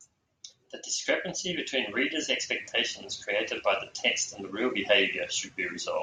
The discrepancy between reader’s expectations created by the text and the real behaviour should be resolved.